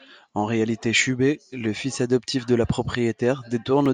En réalité, Chubei, le fils adoptif de la propriétaire, détourne de